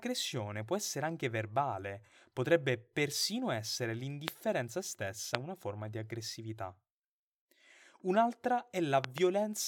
l'aggressione può essere anche verbale, potrebbe persino essere l'indifferenza stessa una forma di aggressività. Un'altra è la violenza